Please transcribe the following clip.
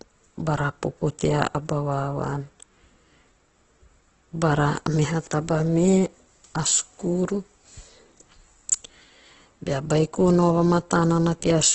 bara popo tea aba va vaan. Bara meha taba me. a